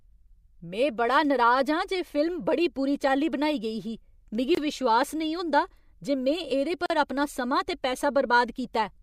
में बड़ा नराज आं जे फिल्म बड़ी बुरी चाल्ली बनाई गेई ही। मिगी विश्वास नेईं होंदा जे में एह्दे पर अपना समां ते पैसा बर्बाद कीता ऐ।